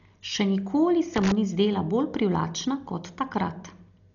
Še nikoli se mu ni zdela bolj privlačna kot takrat.